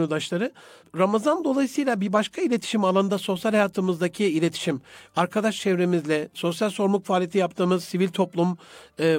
yurttaşları. Ramazan dolayısıyla bir başka iletişim alanında sosyal hayatımızdaki iletişim, arkadaş çevremizle, sosyal sorumluluk faaliyeti yaptığımız sivil toplum, e,